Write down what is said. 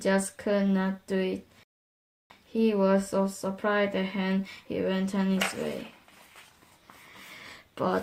just could not do it. He was so surprised at hen, he went on his way. But